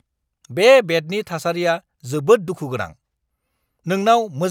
बे बेटनि थासारिआ जोबोद दुखु गोनां। नोंनाव